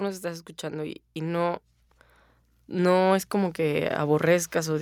nos estás escuchando y, no, no es como que aborrezcas